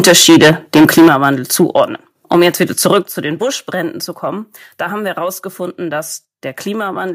Unterschiede dem Klimawandel zuordnen. Um jetzt wieder zurück zu den Buschbränden zu kommen, da haben wir herausgefunden, dass der Klimawandel